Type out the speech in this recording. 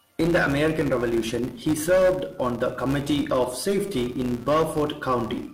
In the American Revolution, he served on the committee of safety in Beaufort County.